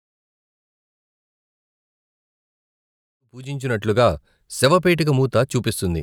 తామర పీఠంపై ఉన్న బుద్ధుడిని బ్రహ్మ మరియు ఇంద్రుడు పూజించినట్లుగా శవపేటిక మూత చూపిస్తుంది.